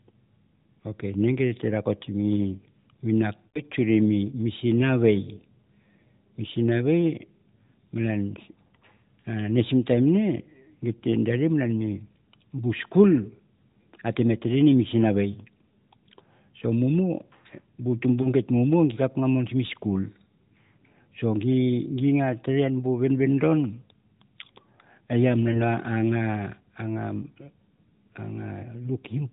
Ok ing gete rakot sure mi vinakwik suri mi sinavei malan sim mi time nge gat ta sure malan bu skul am no silon skul sim